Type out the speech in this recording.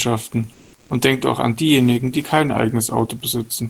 und denkt auch an diejenigen, die kein eigenes Auto besitzen.